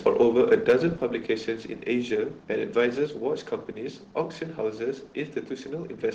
for over a dozen publications in Asia and advises watch companies auction houses institutional